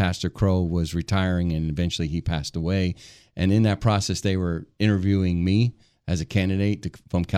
Pastor Crow was retiring and eventually he passed away. And in that process, they were interviewing me as a candidate to, from